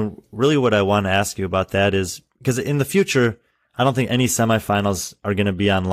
And really what I want to ask you about that is because in the future, I don't think any semifinals are going to be